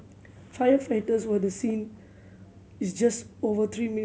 firefighters were the scene is just over three